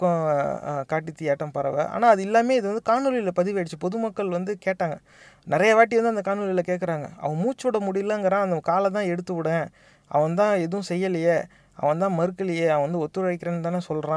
பக்கம் காட்டி தீயாட்டம் பறவை ஆனால் அது எல்லாமே இது வந்து காணொலியில் பதிவாயிடுச்சு பொதுமக்கள் வந்து கேட்டாங்க நிறைய வாட்டி வந்து அந்த காணொலியில் கேட்குறாங்க அவன் மூச்சு விட முடியலங்கிறான் அந்த காலை தான் எடுத்து விட அவன் தான் எதுவும் செய்யலையே அவன் தான் மறுக்கலையே அவன் வந்து ஒத்துழைக்கிறேன்னு தானே சொல்கிறான்